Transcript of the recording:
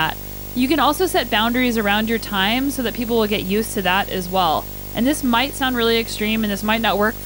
that. You can also set boundaries around your time so that people will get used to that as well. And this might sound really extreme and this might not work